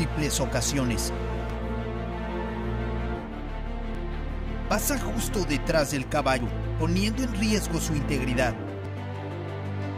múltiples ocasiones. Pasa justo detrás del caballo, poniendo en riesgo su integridad.